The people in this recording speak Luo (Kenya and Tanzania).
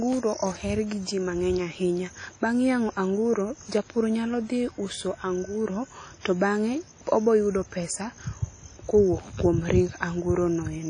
anguro oher gi ji mang'eny ahinya. Bang' yang'o anguro, japur nyalo dhi uso anguro to bang'e oboyudo pesa kowuok kuom ring anguro noendo.